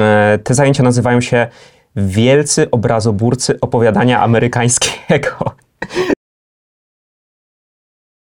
Y, te zajęcia nazywają się Wielcy obrazoburcy opowiadania amerykańskiego,